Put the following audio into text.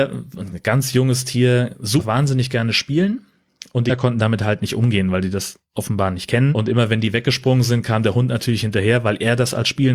der ein ganz junges Tier, super wahnsinnig gerne spielen. Und konnten damit halt nicht umgehen, weil die das offenbar nicht kennen. Und immer wenn die weggesprungen sind, kam der Hund natürlich hinterher, weil er das als Spielen